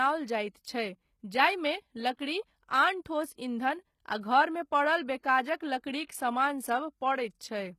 मनाओल जाइत छै जाहिमे लकड़ी, आन ठोस ईंधन आ घरमे पड़ल बेकाजक लकड़ीक समानसब पड़ैत छै।